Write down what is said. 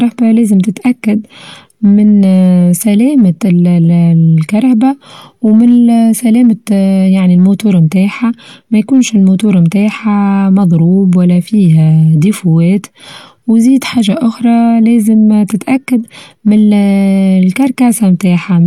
كركة لازم تتأكد من آآ سلامة ال-ال-الكربة ومن سلامة آآ يعني الموتور بتاعها ما يكونش الموتور بتاعها مظروب ولا فيه آآ ديفوات، وزيد حاچة أخرى لازم آآ تتأكد من الكركاسة بتاعها من